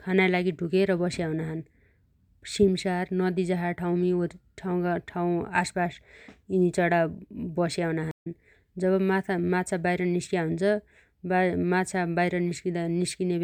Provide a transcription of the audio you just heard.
खानाइ लागि ढुगेर बस्या हुनाछन् । सिमसार नदी जसा ठाउमी वरि ठाउँगा-ठाउँ आसपास यीनी चणा बस्या हुनाछन् । जब माछा-माछा बाइर निस्ग्या हुनोछ, माछा बाइर निस्किदा-निस्किने